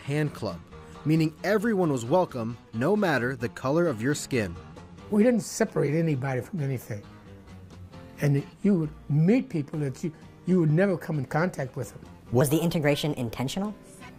tan club meaning everyone was welcome no matter the color of your skin. We didn't separate anybody from anything. And you would meet people that you, you would never come in contact with them. Was the integration intentional?